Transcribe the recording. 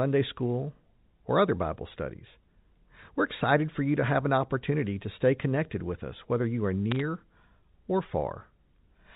Sunday school, or other Bible studies. We're excited for you to have an opportunity to stay connected with us, whether you are near or far.